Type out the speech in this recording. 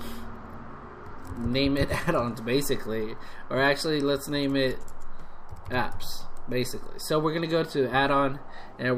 name it add-ons basically or actually let's name it apps basically so we're gonna go to add-on and